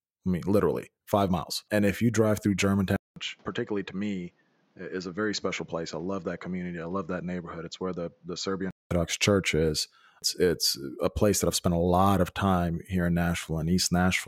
I mean, literally five miles. And if you drive through Germantown, which particularly to me is a very special place, I love that community. I love that neighborhood. It's where the, the Serbian Orthodox Church is. It's, it's a place that I've spent a lot of time here in Nashville and East Nashville,